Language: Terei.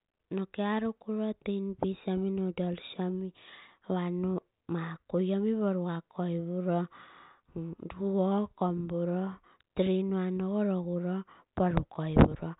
noke arukuro tinfish omi noodles omi, wanu makui omi porugakoi puro ruogo kompuroo, three in one ogo roguro porukoi puro